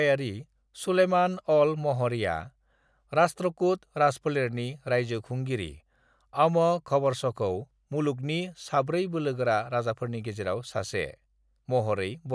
सुलेमान अल महरीआ राष्ट्रकूट राजफोलेरनि रायजो खुंगिरि आम'घवर्षखौ """"मुलुगनि साब्रै बोलोगोरा राजाफोरनि गेजेराव सासे"""" महरै